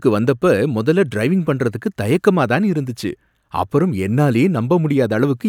க்கு வந்தப்ப முதல்ல டிரைவிங் பண்றதுக்கு தயக்கமா தான் இருந்துச்சு, அப்புறம் என்னாலயே நம்ப முடியாத அளவுக்கு